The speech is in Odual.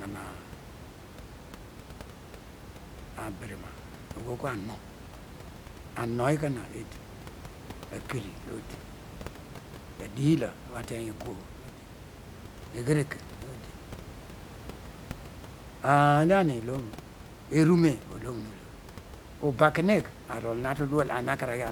abinma ugghookua roawor awor ekowa eedi akiri hodi adiila obho ateny ekwobho odi eghereke odi erubhe oloruholo obakeheyh arol ha todual arol akaar aghi